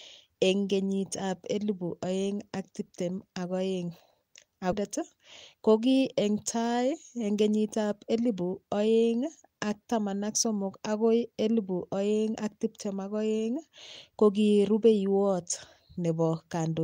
eng kenyitab elibu oeng' ak tiptem ak oeng' ako inendet ko ki eng tai eng kenyitab elibu oeng'ak taman ak somok akoi elibu oeng'ak tiptem ak oeng' ko ki rupeiwot nebo